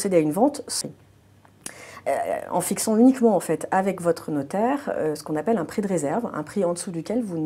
procéder à une vente sans prix. Euh, en fixant uniquement en fait avec votre notaire euh, ce qu'on appelle un prix de réserve, un prix en dessous duquel vous